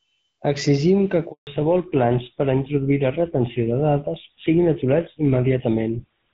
Exigim que qualssevol plans per a introduir la retenció de dades siguin aturats immediatament.